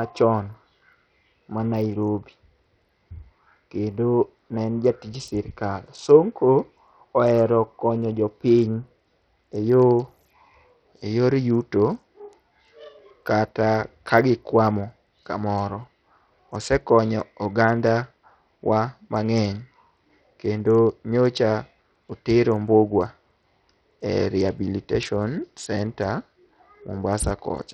machon ma Nairobi. Kendo ne en jatij sirkal. Sonko ohero konyo jopiny e yor yuto, kata ka gikwamo kamoro. Osekonyo ogandawa mang'eny kendo nyocha otero Mbugua, e rehabilitation center Mombasa kocha.